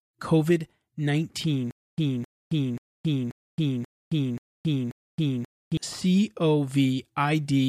COVID 19. COVID